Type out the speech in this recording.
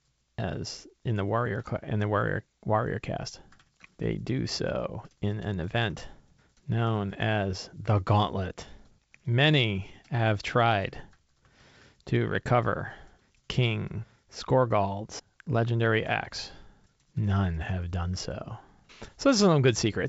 as in the warrior in the warrior warrior caste. They do so in an event known as the Gauntlet. Many have tried to recover King Scorgald's legendary axe. None have done so. So, this is some good secrets.